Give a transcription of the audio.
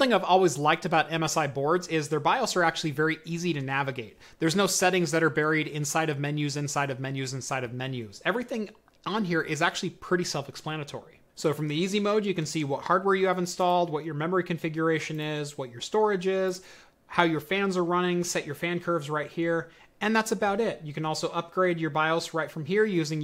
thing I've always liked about MSI boards is their BIOS are actually very easy to navigate. There's no settings that are buried inside of menus, inside of menus, inside of menus. Everything on here is actually pretty self-explanatory. So from the easy mode, you can see what hardware you have installed, what your memory configuration is, what your storage is, how your fans are running, set your fan curves right here, and that's about it. You can also upgrade your BIOS right from here using